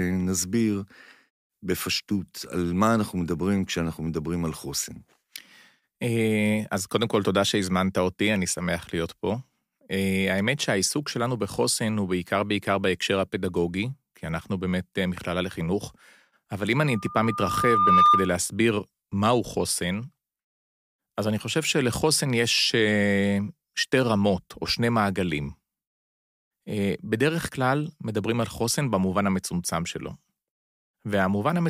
ונסביר בפשטות על מה אנחנו מדברים כשאנחנו מדברים על חוסן. אה, אז קודם כל, תודה שהזמנת אותי, אני שמח להיות פה. אה, האמת שהעיסוק שלנו בחוסן הוא בעיקר בעיקר בהקשר הפדגוגי, כי אנחנו באמת אה, מכללה לחינוך, אבל אם אני טיפה מתרחב באמת כדי להסביר מהו חוסן, אז אני חושב שלחוסן יש אה, שתי רמות או שני מעגלים. בדרך כלל מדברים על חוסן במובן המצומצם שלו. והמובן